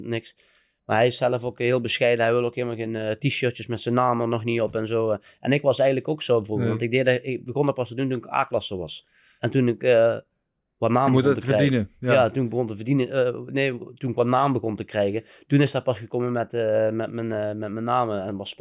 niks. Maar hij is zelf ook heel bescheiden. Hij wil ook helemaal geen eh, t-shirtjes met zijn naam nog niet op en zo. Eh. En ik was eigenlijk ook zo vroeger. Want ik, deed, ik begon dat pas te doen toen ik A-klasse was. En toen ik wat naam moet het verdienen. Ja. toen ik begon te verdienen. Eh, nee, toen ik wat naam begon te krijgen. Toen is dat pas gekomen met, eh, met, mijn, uh, met mijn naam en wat